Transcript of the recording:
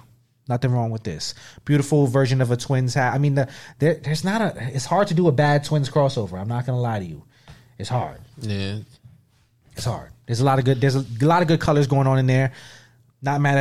Nothing wrong with this. Beautiful version of a twins hat. I mean, the, there, there's not a. It's hard to do a bad twins crossover. I'm not gonna lie to you. It's hard. Yeah. It's hard. There's a lot of good. There's a, a lot of good colors going on in there. Not mad